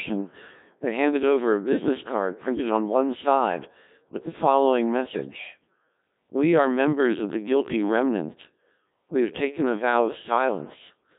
question, they handed over a business card printed on one side with the following message We are members of the guilty remnant. We have taken a vow of silence.